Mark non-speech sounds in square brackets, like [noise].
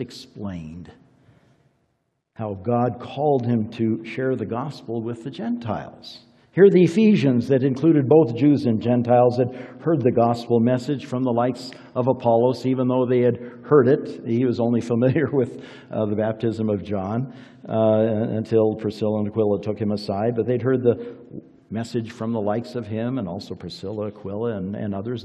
explained how God called him to share the gospel with the Gentiles. Here, the Ephesians that included both Jews and Gentiles had heard the gospel message from the likes of Apollos, even though they had heard it. He was only [laughs] familiar with uh, the baptism of John uh, until Priscilla and Aquila took him aside. But they'd heard the message from the likes of him and also Priscilla, Aquila, and, and others,